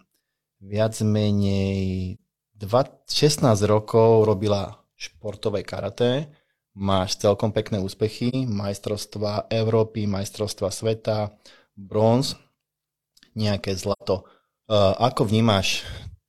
viac menej 16 rokov robila športové karate, máš celkom pekné úspechy, majstrovstva Európy, majstrovstva sveta, bronz, nejaké zlato. E, ako vnímaš